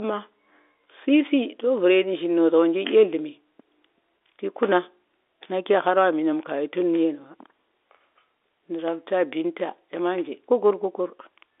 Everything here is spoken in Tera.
ma sisi to vu̱r ye nu̱zhin no za wonji ɗye nllu̱mi tu̱ kuna nake khar wami nu̱m ka yi tu̱n ye yen wa, rapta Binta chema nje kukor, kukor